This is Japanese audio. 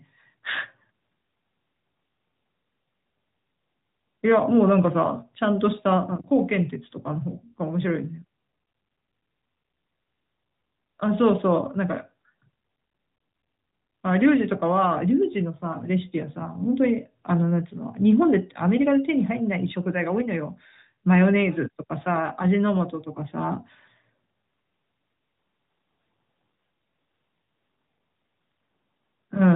いや、もうなんかさ、ちゃんとした、あ高健鉄とかの方が面白いよね。あ、そうそう。なんか、あ、リュウジとかは、リュウジのさ、レシピはさ、本当に、あの、なんつうの、日本で、アメリカで手に入んない食材が多いのよ。マヨネーズとかさ、味の素とかさ、う